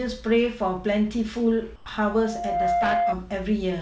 pray for plentiful harvest at the start of every year